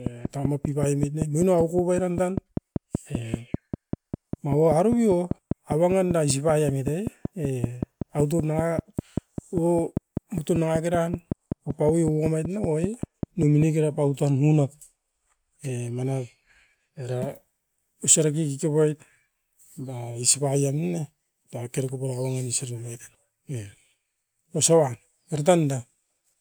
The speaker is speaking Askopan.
Oi-e tamopika omit ne nunui auko boiran dan e maua arobio. A wangan dae isop paiomit e, e autop nanga owo mutu nangakeran opau wiu omait ne oi nimunikera paun tan munop. E manap, era usariki kikipoit ba-isopaien ne baiken kopai orongui nisiru raiten, e osoan. Era tanda.